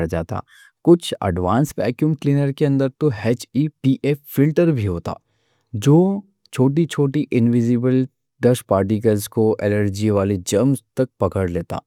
جاتا۔ کچھ ایڈوانس ویکیوم کلینر کے اندر تو ہی پی اے فلٹر بھی ہوتا جو چھوٹی چھوٹی انویزیبل ڈسٹ پارٹیکلز کو الرجی والی جرمز تک پکڑ لیتا۔